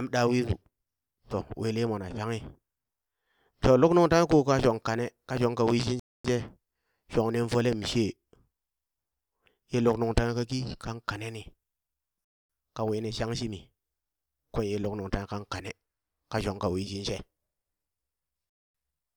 ɗawisu, to wili mwana shanghi, to luk nuŋ tanghe ko ka shong kane ka shong ka wishit she, shong nin folem shee, ye luk nuŋ tanghe kaki kan kaneni, ka wini shang shimi, kwen ye luk nuŋ tanghe kan kane ka shong ka wishit shee.